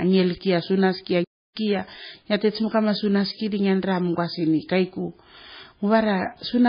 ngel ki ia sunaski ia ia ia tet sumakam sunaski de ngia dra amugasini kaiku. Ngu vara